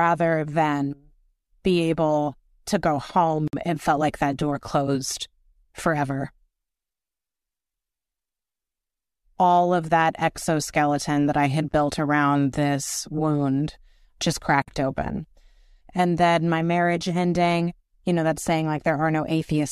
rather than be able to go home, it felt like that door closed forever all of that exoskeleton that I had built around this wound just cracked open. And then my marriage ending, you know, that's saying like there are no atheists